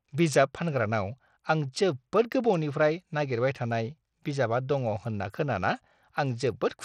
बिजाब फानग्रानाव आं जोबोद गोबावनिफ्राय नागिरबाय थानाय बिजाबा दङ होन्ना खोनाना आं जोबोद